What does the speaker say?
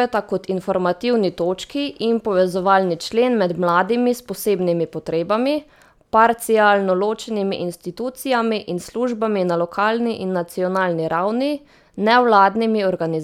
kot informativni točki in povezovalni člen med mladimi s posebnimi potrebami, parcialno ločenimi institucijami in službami na lokalni in nacionalni ravni, nevladnimi